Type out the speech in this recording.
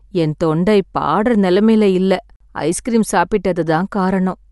என் தொண்டை பாடுற நிலைமையிலே இல்ல, ஐஸ்கிரீம் சாப்பிட்டது தான் காரணம்.